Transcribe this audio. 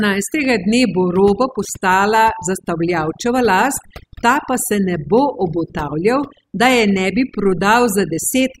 Dvanajstega dne bo roba postala zastavljavčeva last, ta pa se ne bo obotavljal, da je ne bi prodal za desetkrat